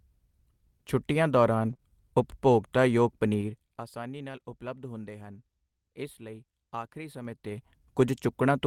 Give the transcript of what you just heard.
ਛੁੱਟੀਆਂ ਦੌਰਾਨ ਉਪਭੋਗਤਾ ਯੋਗ ਪਨੀਰ ਆਸਾਨੀ ਨਾਲ ਉਪਲਬਧ ਹੁੰਦੇ ਹਨ, ਇਸ ਲਈ ਆਖਰੀ ਸਮੇਂ 'ਤੇ ਕੁੱਝ ਚੁੱਕਣਾ